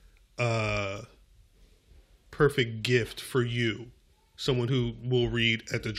uh perfect gift for you. Someone who will read at the